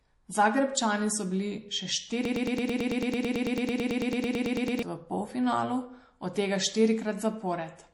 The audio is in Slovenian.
Zagrebčani so bili še štirikrat v polfinalu, od tega štirikrat zapored.